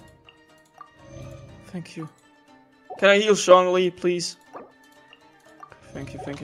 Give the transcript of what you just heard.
Thank you. Can I heal Zhongli, please? Thank you, thank you,